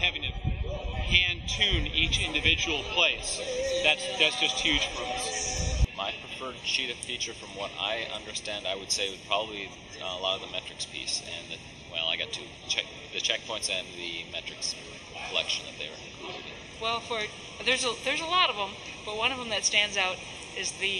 having to hand tune each individual place, that's that's just huge for us. My preferred cheetah feature, from what I understand, I would say would probably uh, a lot of the metrics piece and the well, I got two check the checkpoints and the metrics collection that they were included in. Well, for there's a, there's a lot of them, but one of them that stands out is the